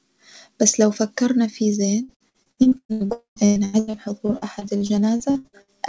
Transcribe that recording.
بس لو فكرنا فيه زين يمكن نجول إن عدم حضور أحد الجنازة